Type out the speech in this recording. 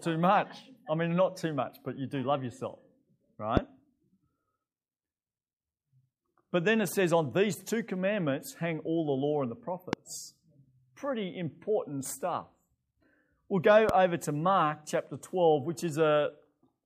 too much. I mean, not too much, but you do love yourself, right? But then it says, on these two commandments hang all the law and the prophets. Pretty important stuff. We'll go over to Mark chapter 12, which is a